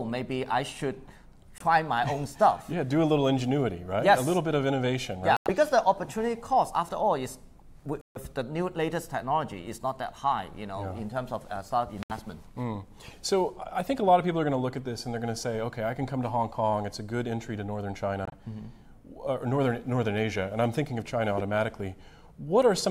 maybe I should try my own stuff. yeah, do a little ingenuity, right? Yes. A little bit of innovation, right? Yeah, because the opportunity cost, after all, is with, with the new latest technology is not that high, you know, yeah. in terms of uh, startup investment. Mm. So I think a lot of people are going to look at this and they're going to say, okay, I can come to Hong Kong. It's a good entry to northern China, mm -hmm. or northern northern Asia, and I'm thinking of China automatically. What are some